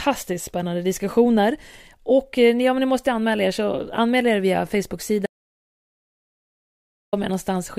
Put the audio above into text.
fantastiskt spännande diskussioner. Och eh, ja, men ni måste anmäla er, så anmäl er via Facebook-sidan mig någonstans,